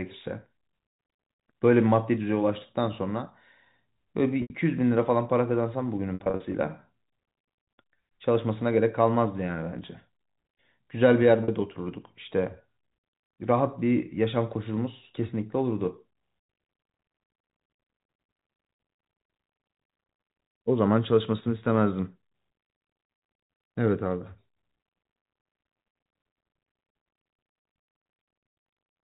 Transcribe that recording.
gerekirse böyle bir maddi düzeye ulaştıktan sonra böyle bir 200 bin lira falan para kazansam bugünün parasıyla çalışmasına gerek kalmazdı yani bence. Güzel bir yerde de otururduk. İşte rahat bir yaşam koşulumuz kesinlikle olurdu. O zaman çalışmasını istemezdim. Evet abi.